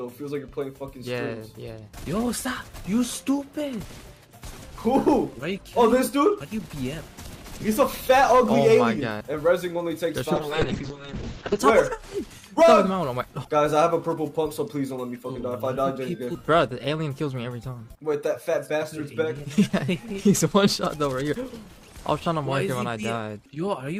It feels like you're playing fucking Yeah, yeah. Yo, stop! You stupid! Who? Oh, this dude? How do you BM? He's a fat, ugly oh alien. My God. And resing only takes There's people seconds. landing, people landing. At the top Where? of the Run! Oh. Guys, I have a purple pump, so please don't let me fucking oh, die. If I die, Jenny good. Bro, the alien kills me every time. Wait, that fat bastard's back? he's a one shot though right here. I was trying to mark him when I died. Yo, are you